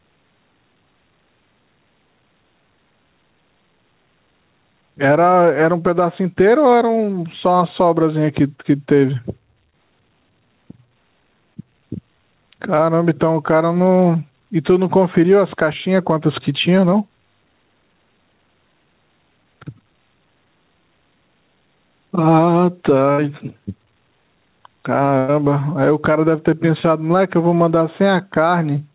Era, era um pedaço inteiro ou era um, só uma sobrazinha que, que teve? Caramba, então o cara não. E tu não conferiu as caixinhas, quantas que tinha, não? Ah, tá. Caramba. Aí o cara deve ter pensado, moleque, eu vou mandar sem a carne,